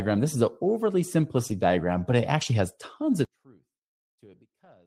diagram. This is an overly simplistic diagram, but it actually has tons of truth to it because